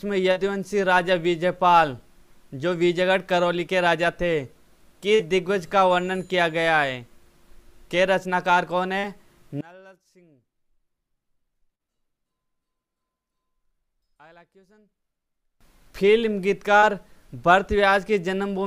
जिसमें यदुवंशी राजा विजयपाल जो विजयगढ़ करौली के राजा थे कि दिग्गज का वर्णन किया गया है के रचनाकार कौन है नल सिंह अगला क्वेश्चन फिल्म गीतकार भरत व्यास की जन्मभूमि